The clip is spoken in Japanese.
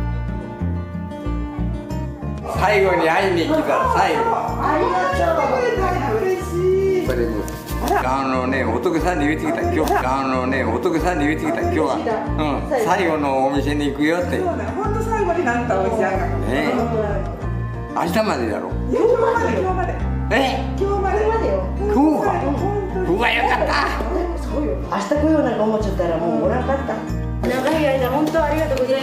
最後に会いに来た最後ありがとう嬉しいあのね仏さんに言ってきた今日は、うん、最後のお店に行くよって本当最後になったお店ね明日までだろ今日まで今日までえ今日まで今日かうわよかった明日来ようなんか思っちゃったらもうおらんかった、うん、長い間本当ありがとうござ